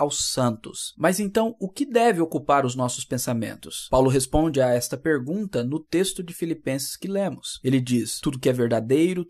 aos santos. Mas então, o que deve ocupar os nossos pensamentos? Paulo responde a esta esta pergunta no texto de Filipenses que lemos. Ele diz: tudo que é verdadeiro,